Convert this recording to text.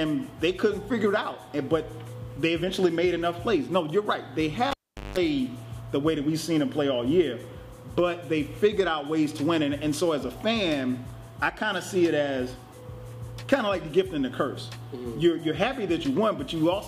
they couldn't figure it out. But they eventually made enough plays. No, you're right. They have played the way that we've seen them play all year, but they figured out ways to win. And, and so as a fan, I kind of see it as kind of like the gift and the curse. Mm -hmm. You're you're happy that you won, but you also